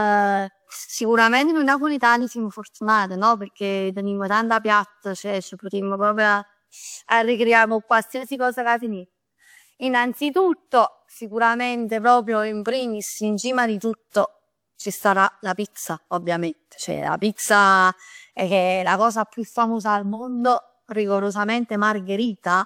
sicuramente nuje napulitan simm fortunat no? Pecchè tenimm tanta piatt, ceh c' putimm proprio arrecreà cu qualsiasi cosa ca tenimm, innanzitutto sicuramente proprio in primis, in cima di tutto ci starà la pizza ovviament, ceh, a pizza è la cosa più famosa al mondo, rigorosamente margherita